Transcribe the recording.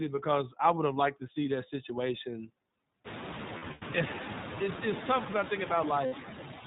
it because I would have liked to see that situation. It's it's tough because I think about like,